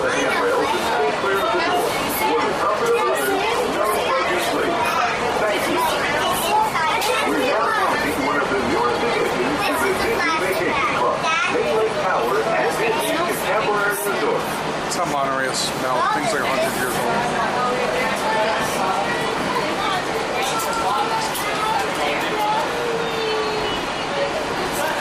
It's how Monterey is now. Things are 100 years old.